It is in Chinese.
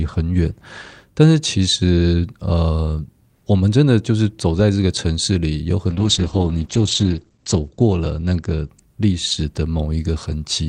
很远。但是其实，呃，我们真的就是走在这个城市里，有很多时候你就是走过了那个历史的某一个痕迹，